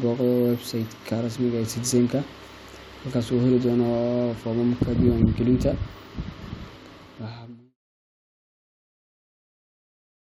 booqdo website-ka rasmiga ah ee eCitizenka, halkaas oo uu ka heli doono foomamka diiwaangelinta. Waxaa muhiim ah in qofka uu si sax ah u buuxiyo macluumaadka looga